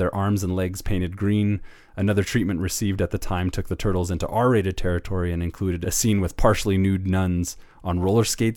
their arms and legs painted green another treatment received at the time took the turtles into r-rated territory and included a scene with partially nude nuns on roller skates